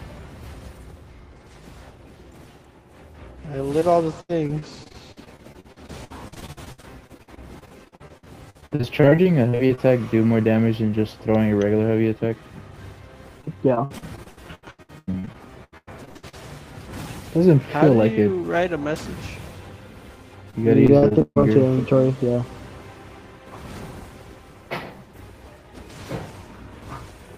I lit all the things. Does charging a heavy attack do more damage than just throwing a regular heavy attack? Yeah. Hmm. Doesn't feel How do like you it. write a message? You gotta you use have to finger. go into inventory, yeah.